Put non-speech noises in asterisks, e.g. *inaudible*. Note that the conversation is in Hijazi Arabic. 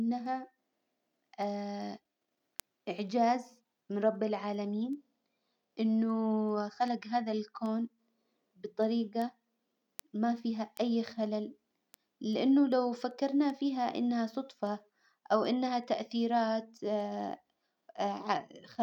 إنها *hesitation* إعجاز من رب العالمين إنه خلج هذا الكون بطريجة ما فيها أي خلل، لإنه لو فكرنا فيها إنها صدفة أو إنها تأثيرات *hesitation*